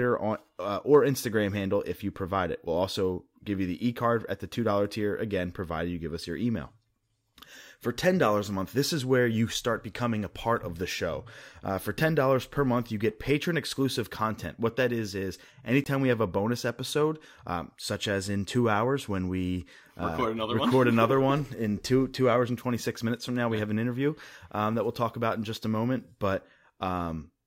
on uh, or Instagram handle if you provide it. We'll also give you the e-card at the $2 tier, again, provided you give us your email. For $10 a month, this is where you start becoming a part of the show. Uh, for $10 per month, you get patron exclusive content. What that is, is anytime we have a bonus episode, um, such as in two hours when we uh, record another record one, another one in two, two hours and 26 minutes from now, we have an interview um, that we'll talk about in just a moment. But um,